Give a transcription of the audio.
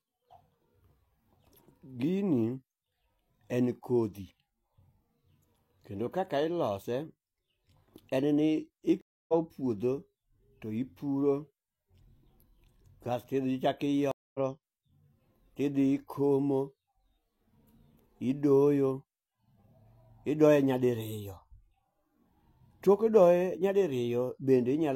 Gini en kodhi, kendo kaka ilose en ni ikawo puodho to ipuro kasto idhi iyoro idhi ikomo, idoyo idoye nyadiriyo. Tok doye nyadiriyo bende inyalo